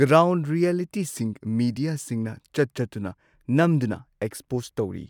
Ground ꯔꯤꯑꯦꯂꯤꯇꯤꯁꯤꯡ ꯃꯦꯗꯤꯌꯥꯁꯤꯡꯅ ꯆꯠ ꯆꯠꯇꯨꯅ ꯅꯝꯗꯨꯅ ꯑꯦꯛꯁꯄꯣꯁ ꯇꯧꯔꯤ꯫